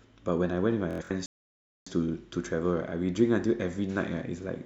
but when I went with my friends to to travel right I will drink until every night right is like